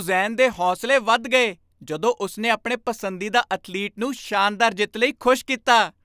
Suzanne ਦੇ ਹੌਸਲੇ ਵਧ ਗਏ ਜਦੋਂ ਉਸਨੇ ਆਪਣੇ ਪਸੰਦੀਦਾ ਅਥਲੀਟ ਨੂੰ ਸ਼ਾਨਦਾਰ ਜਿੱਤ ਲਈ ਖੁਸ਼ ਕੀਤਾ